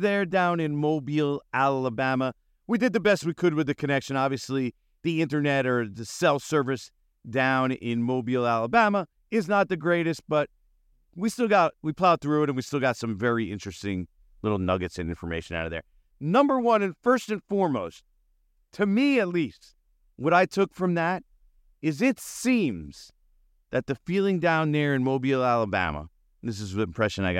there down in Mobile, Alabama. We did the best we could with the connection. Obviously, the internet or the cell service down in Mobile, Alabama is not the greatest, but we still got, we plowed through it and we still got some very interesting little nuggets and information out of there. Number one, and first and foremost, to me at least, what I took from that is it seems that the feeling down there in Mobile, Alabama, this is the impression I